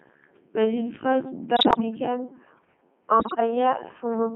Mais, d’une phrase, Barbicane enraya son